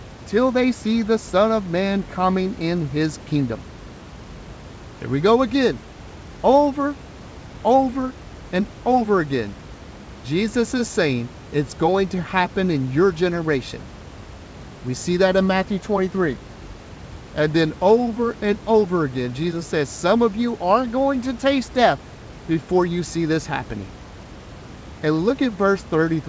till they see the Son of Man coming in his kingdom. There we go again. Over, over, and over again. Jesus is saying it's going to happen in your generation. We see that in Matthew 23. And then over and over again, Jesus says, Some of you are not going to taste death before you see this happening. And look at verse 33